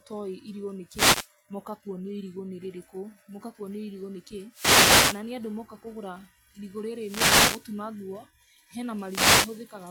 matoĩ irigũ nĩ kĩ moka kuonio irigũ nĩ rĩrĩkũ moka kuonio irigũ nĩ kĩ kana nĩ andũ moka kũgũra irigũ rĩrĩ nĩ ũndũ wa gũtuma nguo. Hena marigũ mahũthĩkaga